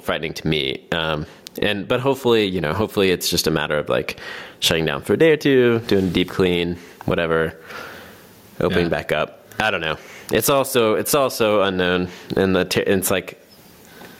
frightening to me. Um and but hopefully, you know, hopefully it's just a matter of like shutting down for a day or two, doing a deep clean, whatever, opening yeah. back up. I don't know. It's also it's also unknown, and the it's like